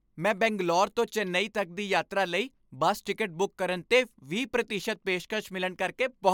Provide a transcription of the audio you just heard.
ਮੈਂ ਬੰਗਲੌਰ ਤੋਂ ਚੇਨਈ ਤੱਕ ਦੀ ਯਾਤਰਾ ਲਈ ਬੱਸ ਟਿਕਟ ਬੁੱਕ ਕਰਨ 'ਤੇ ਵੀਹ ਪ੍ਰਤੀਸ਼ਤ ਪੇਸ਼ਕਸ਼ ਮਿਲਣ ਕਰਕੇ